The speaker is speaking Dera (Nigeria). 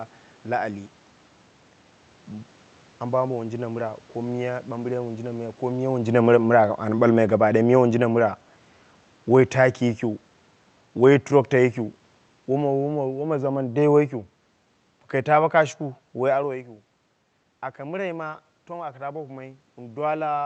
la'ali, ambo ambo wun jinda mira, ko miya ɓambiren wun jinda mira, ko miya wun jinda mira. Woi taki yikiu woi tractor yikiu, woma woma zaman dai woi yikiu. Kai ta bo kashiku woi arwo yikiu. Aka mirai ma tong aka ta bo wupimai, wun dwale